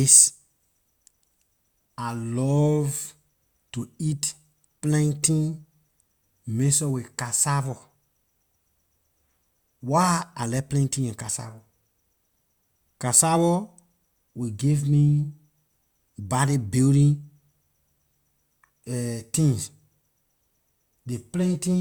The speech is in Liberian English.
is, I love to eat plantain mix- up with cassava. Why I like plantain and cassava, cassava will give me bodybuilding things, ley plantain